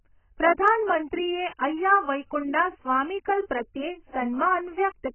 પ્રધાનમંત્રીએ અય્યા વૈઈકુંડા સ્વામીકલ પ્રત્યે સન્માન વ્યક્ત